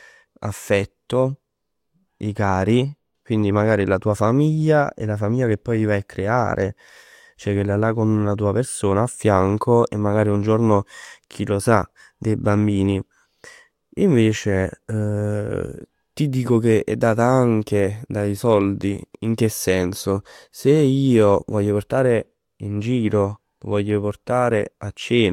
affetto dei cari. Quindi magari la tua famiglia e la famiglia che poi vai a creare. Ceh chella'llà con una tua persona affianco e poi magari un giorno chi lo sa con dei bambini. Invece ti dico che è data anche dai soldi. In che senso? Sei io voglio portare in giro, voglio portare a cena